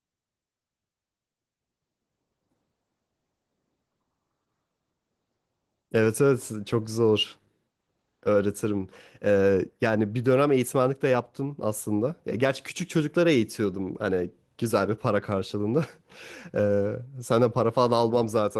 Evet evet çok güzel olur. Öğretirim. Ee, yani bir dönem eğitmenlik de yaptım aslında. Ya, gerçi küçük çocuklara eğitiyordum. Hani güzel bir para karşılığında. Ee, senden para falan almam zaten.